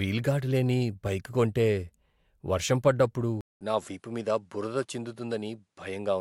wheel guard లేని bike కొంటే వర్షం పడ్డప్పుడు నా వీపు మీద బురద చిందుతుందని భయంగా